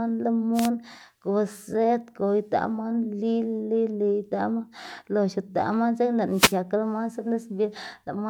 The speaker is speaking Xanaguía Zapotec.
man limun go zed go idëꞌ man li li li idëꞌ man lox udëꞌ man dzekna lëꞌná këkela man snup nis mbi lëꞌ